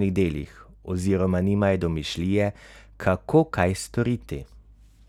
delih oziroma nimajo domišljije, kako kaj storiti?